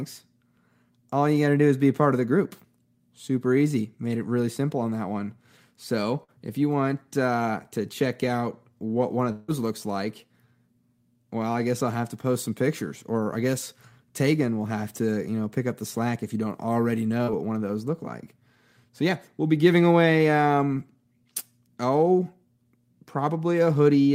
all you got to do is be part of the group. Super easy. Made it really simple on that one. So if you want uh, to check out what one of those looks like, well, I guess I'll have to post some pictures, or I guess Tegan will have to, you know, pick up the slack if you don't already know what one of those look like. So yeah, we'll be giving away, um, oh, probably a hoodie,